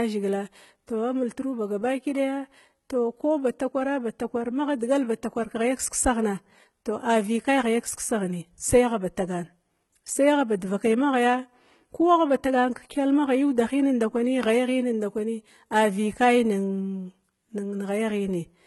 yazhigila tou a multru ba gabakidaya tou, ko ba takwara ko ba takwara magha digal ba takwar keghaya kiskisahna, a vikaya sai agha badvakaya, ko agha ba tagana kelabga kyalma ghaya udaha ndakwi ghaya ghinin ndakwi a vikabi nin ghayaghini.